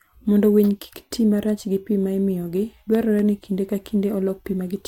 Mondo winy kik ti marach gi pi ma imiyogi, dwarore ni kinde ka kinde olok pi ma